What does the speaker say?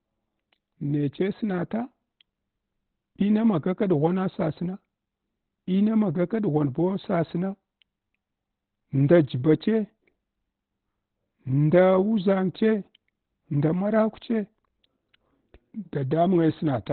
Neche snata, ina magaka ɗughwana sasna ina magaka ɗughwana sasna ina magaka ɗughwanbuwa sasna nda jibache nda uʒangche, nda marakw che, dadamuge sna